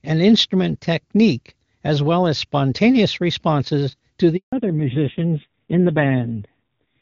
and instrument technique, as well as spontaneous responses to the other musicians in the band.